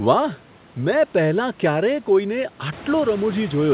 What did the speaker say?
વાહ! મેં પહેલાં ક્યારેય કોઈને આટલો રમૂજી જોયો